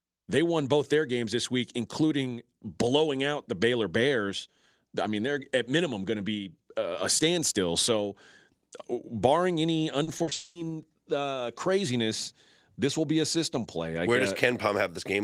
They won both their games this week, including blowing out the Baylor Bears. I mean, they're at minimum going to be uh, a standstill. So, barring any unforeseen uh, craziness, this will be a system play. I Where guess. does KenPom have this game